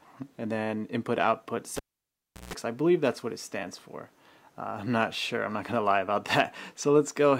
and then input output I believe that's what it stands for. Uh, I'm not sure, I'm not gonna lie about that. So let's go